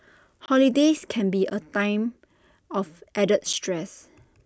holidays can be A time of added stress